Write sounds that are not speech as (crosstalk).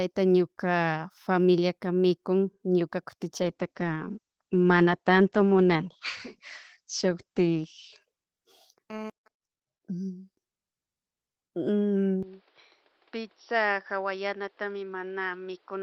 Chayata ñuka familiaka mikun, ñukaka chaytaka mana tanto munani, (laughs) shuktik (hesitation) pizza hawanatami mana mikunata